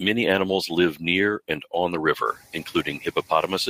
Many animals live near and on the river, including hippopotamuses,